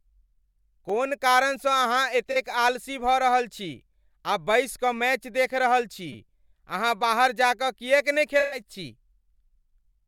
कोन कारणसँ अहाँ एतेक आलसी भऽ रहल छी आ बैसि कऽ मैच देखि रहल छी? अहाँ बाहर जा कऽ किएक ने खेलाइत छी?